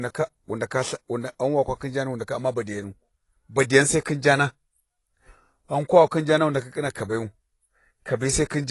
ndaka ltha ghan wa kwa khin jaani wu ndaka u'ma badiyanu. Badiyan sai khin jaana ghan wa kwa khin jaani wu ndaka ƙhina kabayu, kabi sai khin